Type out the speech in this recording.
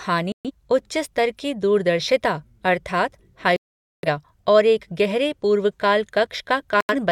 हानि, उच्च स्तर की दूरदर्शिता अर्थात् हाइपरोपिया और एक गहरे पूर्वकाल कक्ष का कारण